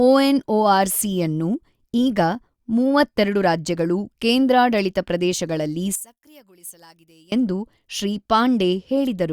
ONOR ಸಿಯನ್ನು ಈಗ ೩೨ ರಾಜ್ಯಗಳು ಕೇಂದ್ರಾಡಳಿತ ಪ್ರದೇಶಗಳಲ್ಲಿ ಸಕ್ರಿಯಗೊಳಿಸಲಾಗಿದೆ ಎಂದು ಶ್ರೀ ಪಾಂಡೆ ಹೇಳಿದರು.